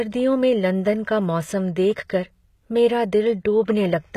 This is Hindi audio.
सर्दियों में लंदन का मौसम देख कर मेरा दिल डूबने लगता